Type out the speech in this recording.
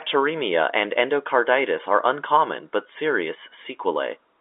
Bacteremia and endocarditis are uncommon but serious sequelae.